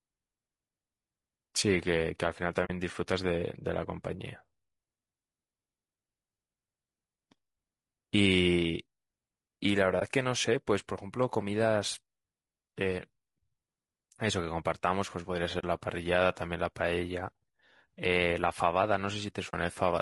Sí, que, que al final también disfrutas de, de la compañía. Y, y la verdad que no sé, pues por ejemplo, comidas, eh, eso que compartamos, pues podría ser la parrillada, también la paella, eh, la fabada, no sé si te suena el fabada.